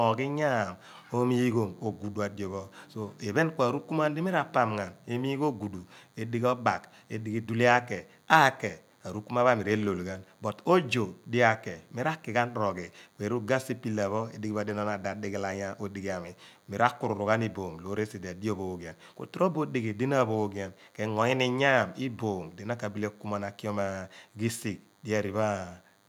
amoogh iyaam omiighom ogudu adio pho, so iphen ku arukumuan di mi ra pam ghan emiigh ogudu edigh obagh edigbi dule aake aake, arukumuan pho aami re/lol ghan bat ozo dio aake, mi ra/ki ghan roghi ku eru ga asipila pho edighi bo onon odo adighalanya odighi aami mi ra/akururu ghan iboom loor osi di adio ophooghian ku torobo odoghi di na aphooghian k'enyo ina iyaam iboom di na ka bile akumuan akiom ghisigh diphoripho